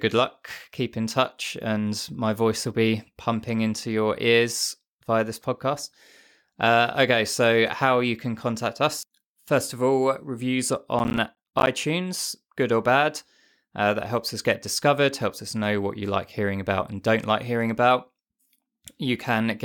good luck. Keep in touch, and my voice will be pumping into your ears via this podcast. Uh, okay, so how you can contact us? First of all, reviews on iTunes, good or bad uh, that helps us get discovered, helps us know what you like hearing about and don't like hearing about. You can